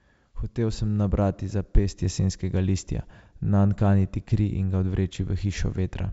Hotel sem nabrati za pest jesenskega listja, nanj kaniti kri in ga odvreči v Hišo vetra.